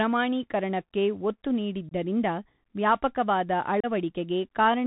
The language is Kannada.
ಪ್ರಮಾಣೀಕರಣಕ್ಕೆ ಒತ್ತು ನೀಡಿದ್ದರಿಂದ ವ್ಯಾಪಕವಾದ ಅಳವಡಿಕೆಗೆ